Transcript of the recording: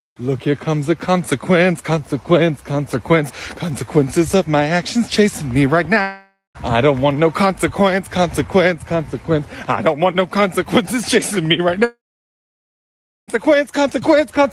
Look, here comes the consequence, consequence, consequence, consequences of my actions chasing me right now. I don't want no consequence, consequence, consequence. I don't want no consequences chasing me right consequence, consequence,